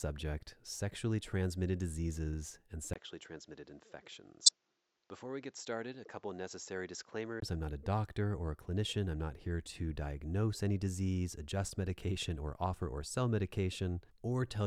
subject sexually transmitted diseases and sexually transmitted infections. Before we get started, a couple necessary disclaimers. I'm not a doctor or a clinician. I'm not here to diagnose any disease, adjust medication, or offer or sell medication, or tell